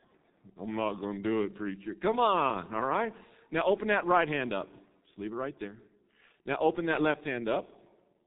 I'm not going to do it, preacher. Come on, all right? Now open that right hand up. Just leave it right there. Now open that left hand up.